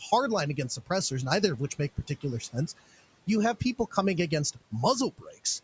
hard line against suppressors, neither of which make particular sense. You have people coming against muzzle brakes